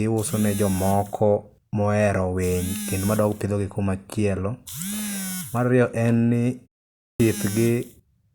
giuso ne jomoko mohero winy kendo ma dog pidho gi kumachielo. Mar ariyo en ni thieth gi